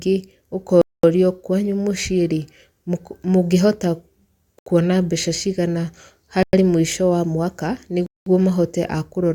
ũkorio kwanyu mũciĩ rĩ, mũngĩhota kuona mbeca cigana harĩ mũico wa mwaka nĩguo mahote a